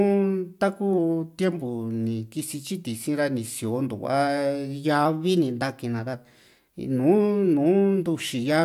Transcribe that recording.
taku tiempo ni kisi tyi tisi´n ra ni sio´ntuaa ya´vi ni ntakii na ra nùù nu ntuxi ya´vi